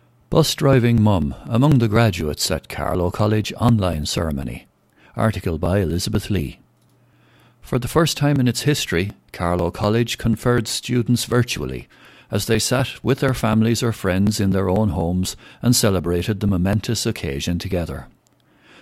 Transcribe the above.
Bus Driving Mum Among the Graduates at Carlow College Online Ceremony. Article by Elizabeth Lee. For the first time in its history, Carlow College conferred students virtually as they sat with their families or friends in their own homes and celebrated the momentous occasion together.